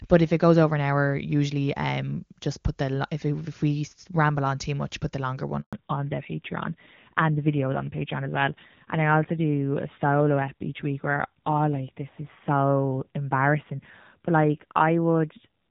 But if it goes over an hour, usually um just put the if it, if we ramble on too much, put the longer one on on the Patreon and the videos on the Patreon as well. And I also do a solo app each week where oh like this is so embarrassing, but like I would